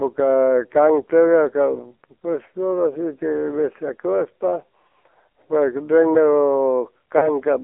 a can tʉga cap pues hora shi que bestia cʉspa can cap